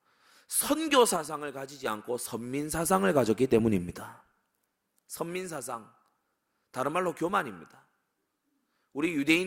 선교 사상을 가지지 않고 선민 사상을 가졌기 때문입니다. 선민 사상. 다른 말로 교만입니다. 우리